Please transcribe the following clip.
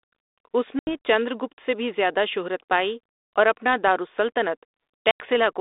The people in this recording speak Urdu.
اُس چندر گُپت سے بھی زیادہ شہرت پائی اور اپنا دارالسلطنت ٹیکسلا کو